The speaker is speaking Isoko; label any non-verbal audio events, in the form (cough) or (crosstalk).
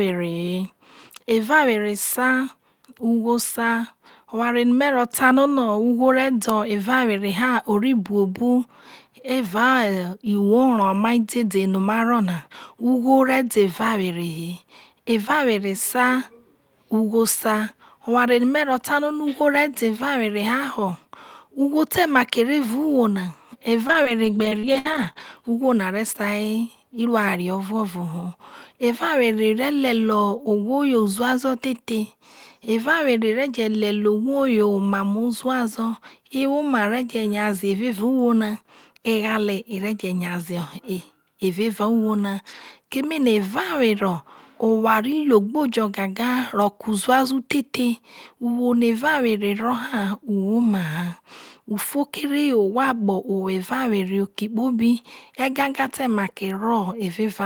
he evawere sei ugho sa eware me ro ta no no ugho re da evaware ha ori bu obu evao uwo oro mai dede no ma ro na ugho evawere he (noise) evawere sa ugho sa owere no me ro ta no no ugho re de evawere lia ho ugho te make ro evao uwo na evaewere gbe rie ha i. ugho ne re sai lu oware ovuoro ho evawere re celie owho yo uzuazo the the evawere re je lelie ohwo yo emamo uzuaze evao uwo na eghale ere je nya ze evevao uwio na kene na evawero oware logbo jo gaga roko uzuazo thei the wo wo evawere ero ha uwoma ha ufo kere ohwo akpo owo era were oke kpobi egage te ma ke ro evao